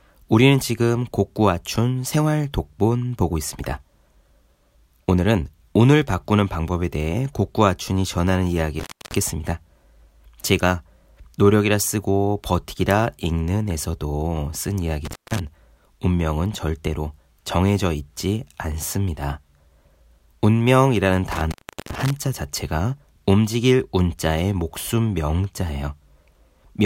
우리는 지금 곡구아춘 생활 독본 보고 있습니다. 오늘은 오늘 바꾸는 방법에 대해 곡구아춘이 전하는 이야기를 듣겠습니다. 제가 노력이라 쓰고 버티기라 읽는에서도 쓴 이야기지만 운명은 절대로 정해져 있지 않습니다. 운명이라는 한자 자체가 움직일 온자의 목숨 명자예요.